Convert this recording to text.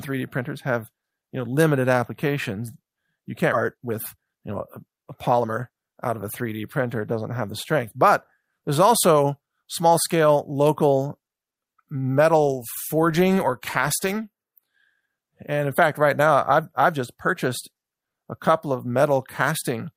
3D printers have you know limited applications. You can't part with you know a polymer out of a 3D printer. It doesn't have the strength. But there's also small scale local metal forging or casting. And in fact, right now, I've, I've just purchased a couple of metal casting